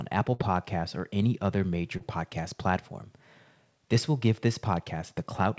Apple Podcasts or any other major podcast platform. This will give this podcast the clout